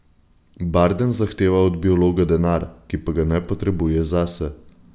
Bardens zahteva od biologa denar, ki pa ga ne potrebuje zase.